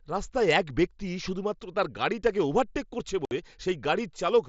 রাস্তায় এক ব্যক্তি শুধুমাত্র তার গাড়িটাকে ওভারটেক করেছে বলে সেই গাড়ির চালক